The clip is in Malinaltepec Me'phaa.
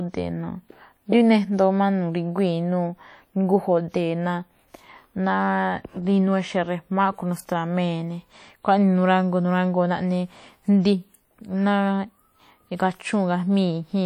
nagódee̱, rí nejndoo máꞌ, nu̱dri̱guíi̱ inúu, nagóó judee̱, ná-na iñúu exe̱ ri̱jma̱á a̱ꞌkhue̱n nu̱stra̱mee̱ ne̱. Xkuaꞌnii nurangoo̱, nurangoo̱ naꞌne jndi, ná gachúu̱n gajmíi̱n i̱jíi̱n.